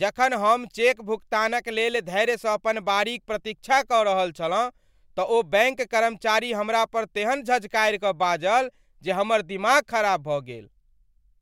जखन हम चेक भुगतानक लेल धैर्यसँ अपन बारीक प्रतीक्षा कऽ रहल छलहुँ तँ ओ बैँक कर्मचारी हमरापर तेन झझकारिकऽ बाजल जे हमर दिमाग खराब भऽ गेल।